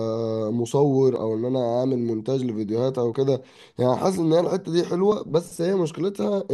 كمصور او ان انا اعمل مونتاج لفيديوهات او كده يعني حاسس ان هي الحتة دي حلوة بس هي مشكلتها